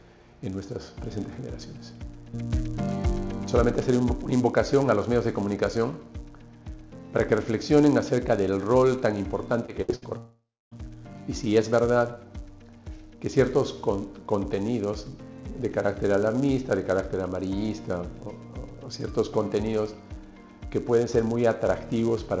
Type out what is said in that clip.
en nuestras presentes generaciones solamente hacer una invocación a los medios de comunicación para que reflexionen acerca del rol tan importante que les corresponde. Y si es verdad que ciertos contenidos de carácter alarmista, de carácter amarillista, ciertos contenidos que pueden ser muy atractivos para